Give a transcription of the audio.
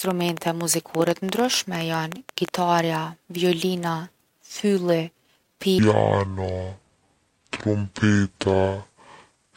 Instrumente muzikore t’ndryshme jon gitarja, violina, fylli, piano, trumpeta,